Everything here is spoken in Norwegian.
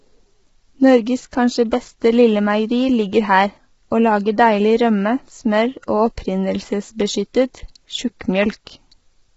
Norges kanskje beste lille meieri ligger her, og lager deilig rømme, smør og opprinnelsesbeskyttet tjukkmjølk.